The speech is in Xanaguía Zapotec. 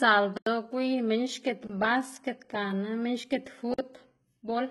sdzaꞌl ldoꞌ gwiy minn xgit basquet gana minn xgit futbol.